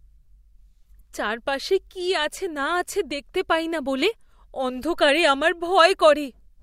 চারপাশে কি আছে না আছে দেখতে পাই না বলে অন্ধকারে আমার ভয় করে।